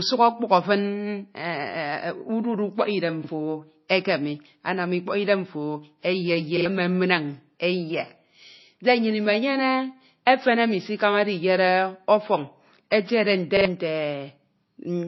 usuk ọkpuhọ̀ fin udud ikpọkidem mfo eke mi, anam ikpọkidem mfo eyieyie, ememineñ eyie. Den nyin imenyene efen emi isikamade iyed ọfọñ etiede nte nte